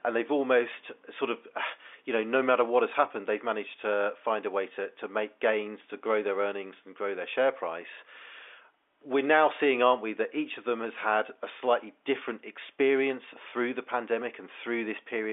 and they've almost sort of, uh, you know, no matter what has happened, they've managed to find a way to to make gains, to grow their earnings, and grow their share price. We're now seeing, aren't we, that each of them has had a slightly different experience through the pandemic and through this period